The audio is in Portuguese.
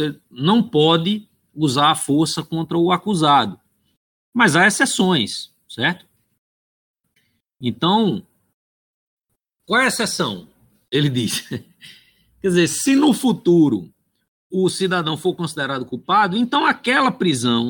não pode usar a força contra o acusado. Mas há exceções, certo? Então, qual é a exceção? Ele diz. Quer dizer, se no futuro o cidadão for considerado culpado, então aquela prisão